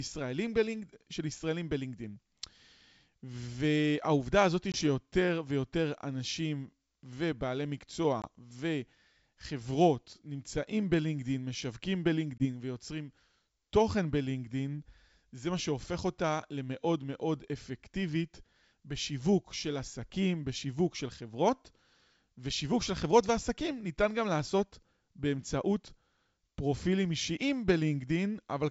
של ישראלים בלינקדאין. והעובדה הזאת היא שיותר ויותר אנשים ובעלי מקצוע וחברות נמצאים בלינקדאין, משווקים בלינקדאין ויוצרים תוכן בלינקדאין, זה מה שהופך אותה למאוד מאוד אפקטיבית בשיווק של עסקים, בשיווק של חברות. ושיווק של חברות ועסקים ניתן גם לעשות באמצעות פרופילים אישיים בלינקדין, אבל